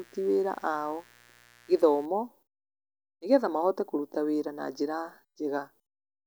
wĩra ao gĩthomo, nĩgetha mahote kũruta wĩra na njĩra njega.